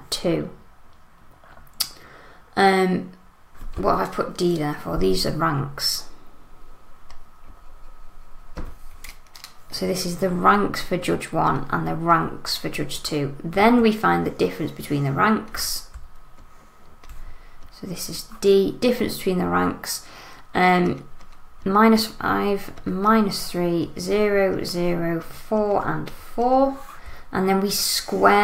two. Um, what have I put D there for? These are ranks. So this is the ranks for judge 1 and the ranks for judge 2. Then we find the difference between the ranks. So this is D, difference between the ranks. Um, minus 5, minus 3, 0, 0, 4 and 4. And then we square